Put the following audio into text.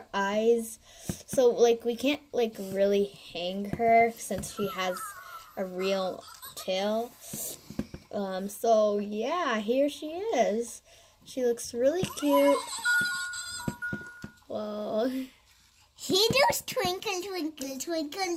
eyes so like we can't like really hang her since she has a real tail um so yeah here she is she looks really cute whoa she does twinkle twinkle twinkle